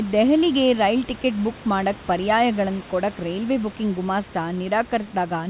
ದೆಹಲಿಗೆ rail ticket book ಮಾಡಕ್ ಪರ್ಯಾಯಗಳನ್ ಕೊಡಕ್ ರೈಲ್ವೆ ಬುಕಿಂಗ್ ಗುಮಾಸ್ತ ನಿರಾಕರಿಸ್ದಾಗ